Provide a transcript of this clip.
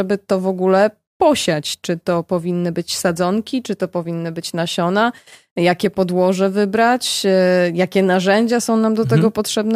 to w ogóle posiać? Czy to powinny być sadzonki, czy to powinny być nasiona? Jakie podłoże wybrać? E, jakie narzędzia są nam do mhm. tego potrzebne,